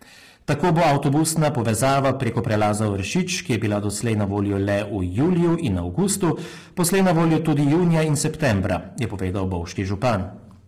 Tako bo avtobusna povezava preko prelaza Vršič, ki je bila doslej na voljo le v juliju in avgustu, poslej na voljo tudi junija in septembra, je povedal bovški župan.